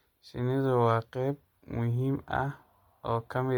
Shinnidu waa qayb muhiim ah oo ka mid